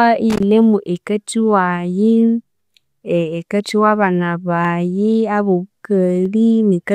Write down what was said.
iyinemo ekathi wayi, e ekathi w'abana bayi abw'obukali, n'ekathi